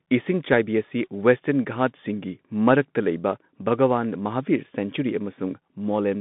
ꯏꯁꯤꯡꯆꯥꯏꯕꯤ ꯑꯁꯤ ꯋꯦꯁꯇꯔꯟ ꯘꯥꯠꯁꯤꯡꯒꯤ ꯃꯔꯛꯇ ꯂꯩꯕ ꯚꯒꯋꯥꯟ ꯃꯍꯥꯕꯤꯔ ꯁꯦꯡꯆꯨꯔꯤ ꯑꯃꯁꯨꯡ ꯃꯣꯂꯦꯝ